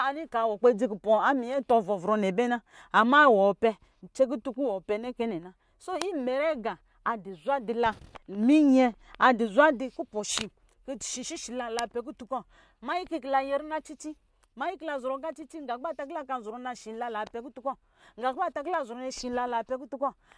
ani kaa wɔ kpɛ dzi kubɔ munyɛ atɔ vɔ vrɔ nɛ wa dɔ bɛ na ama wɔ pɛ cɛ kutunkɔ wɔ pɛnɛ kɛ nɛ na so imɛrɛ aga adɔ zwa dula minyɛ adu zwa du kupɔ shi kɔ shishishi la lapɛ kutu kɔ manyin kɔ la nyɛ rina cici manyi kɔ la zɔrɔ aga cici nga kɔ bata kɔ la kan zɔrɔ na shi la pɛ kutu kɔ nga kɔ bata kɔ la zɔrɔ shi la pɛkutu kɔ